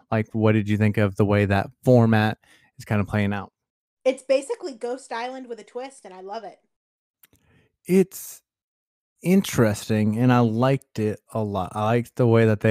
Like, what did you think of the way that format is kind of playing out? It's basically Ghost Island with a twist, and I love it. It's interesting and I liked it a lot. I liked the way that